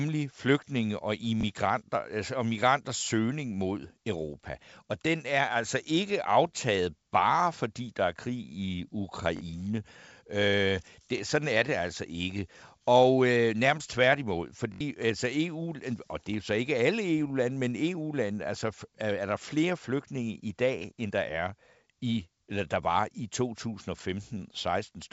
nemlig flygtninge og immigranter altså, og migranters søgning mod Europa. Og den er altså ikke aftaget bare fordi der er krig i Ukraine. Øh, det, sådan er det altså ikke. Og øh, nærmest tværtimod, fordi altså EU, og det er så ikke alle EU-lande, men EU-lande, altså er der flere flygtninge i dag, end der er i eller der var i 2015-16